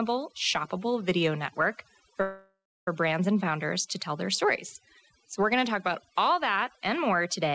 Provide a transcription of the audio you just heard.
shoppable video network for brands and founders to tell their stories. So, we're going to talk about all that and more today.